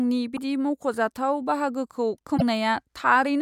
बेबायदि मख'जाथाव बाहागोखौ खोमानांनाया थारैनो